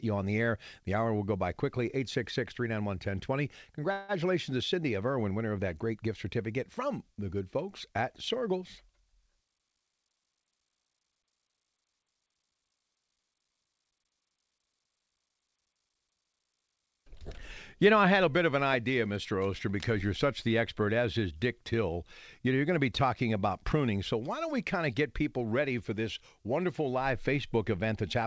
you on the air. The hour will go by quickly 866 391 1020. Congratulations to Cindy of Irwin, winner of that great gift certificate from the good folks at Soergel's. You know, I had a bit of an idea, Mr. Oster, because you're such the expert, as is Dick Till. You know, you're going to be talking about pruning. So why don't we kind of get people ready for this wonderful live Facebook event that's